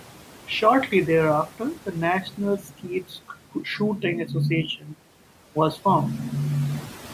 Shortly thereafter, the National Skeet Shooting Association was formed.